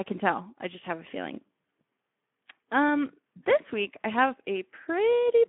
can tell. I just have a feeling. Um, this week I have a pretty